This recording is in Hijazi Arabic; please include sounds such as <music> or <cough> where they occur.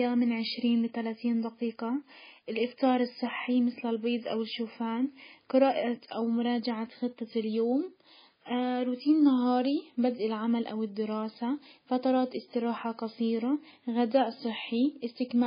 من عشرين لتلاتين دقيقة، الافطار الصحي مسل البيض او الشوفان، قراءة او مراجعة خطة اليوم، <hesitation> روتين نهاري بدأ العمل او الدراسة، فترات استراحة قصيرة ، غذاء صحي، استكمال